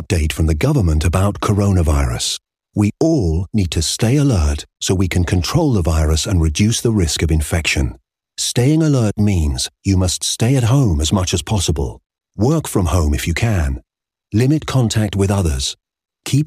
update from the government about coronavirus. We all need to stay alert so we can control the virus and reduce the risk of infection. Staying alert means you must stay at home as much as possible. Work from home if you can. Limit contact with others. Keep